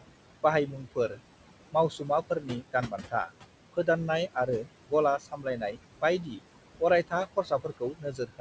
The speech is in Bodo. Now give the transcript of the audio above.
बाहायमुंफोर, मावसुमाफोरनि दानबान्था, फोदाननाय आरो गला सामलायनाय बायदि अरायथा खर्साफोरखौ नोजोर होनांगोन।